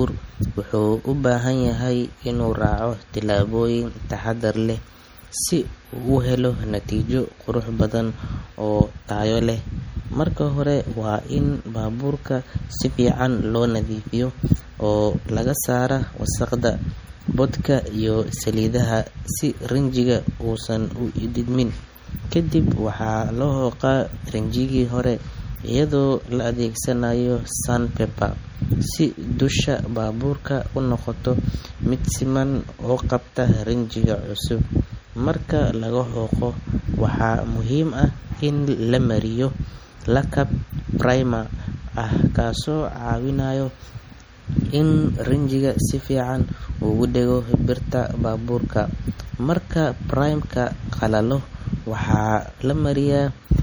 wuxuu u baahan yahay inuu raaco tillaabooyin taxaddar leh si uu u helo natiijo qurux badan oo tayo leh. Marka hore, waa in baabuurka si fiican loo nadiifiyaa oo laga saaraa wasakhda, boodhka iyo saliidaha, si rinjiga uusan u diidmin. Kadib waxaa la xoqaa rinjigii hore iyadoo la adeegsanayo sandpaper si dusha baabuurka u noqoto mid siman oo qabta rinjiga cusub. Marka la xoqo, waxaa muhiim ah in la mariyo lakab primer ah kaasoo caawiyaa in rinjiga si fiican ugu dhego birta baabuurka. Marka primer-ka qalalo, waxaa la mariyaa